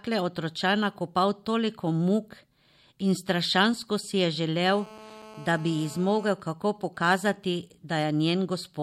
takle otročaj nakopal toliko muk, in strašansko si je zaželel, da bi ji zmogel kako pokazati, da je njen